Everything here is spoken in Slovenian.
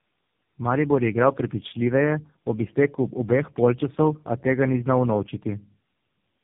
Maribor je igral prepričljiveje ob izteku obeh polčasov, a tega ni znal unovčiti.